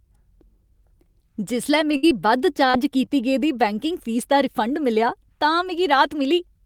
जिसलै मिगी बद्ध चार्ज कीती गेदी बैंकिंग फीस दा रिफंड मिलेआ तां मिगी राह्त मिली।